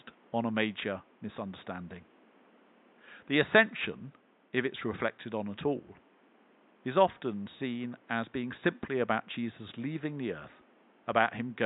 on a major misunderstanding. The Ascension, if it's reflected on at all, is often seen as being simply about Jesus leaving the earth, about him